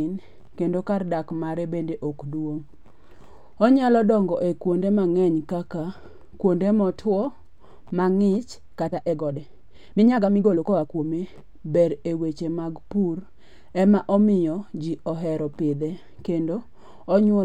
kendo kar dak mare bende ok duong'. Onyalo dongo e kuonde mang'eny kaka kuonde motuo, mang'ich, kata e gode. Minyaga migolo koa kuome ber e weche mag pur ema omiyo ji ohero pidhe kendo onyuolore